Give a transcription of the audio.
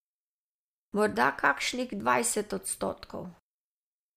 Morda kakšnih dvajset odstotkov.